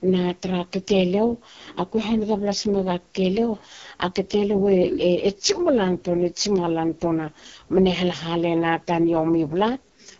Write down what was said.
na tra kekeliou akue haniga blas mega kekeliou. a kekeliou e tsimlan toana. e tsimalan toana mne hal- halena ta niomi bla